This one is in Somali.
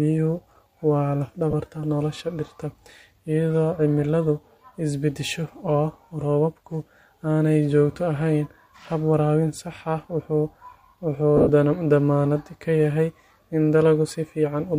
biyuhu waa laf-dhabarta nolosha dhirta. Iyadoo cimiladu isbedesho, oo roobabku aanay joogto ahayn, hab waraabin sax ah wuxuu dammaanad ka yahay in dalaggu si fiican u